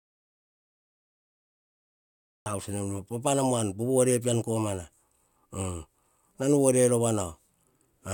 tavuts ene pa romana. Nan vore rova nau,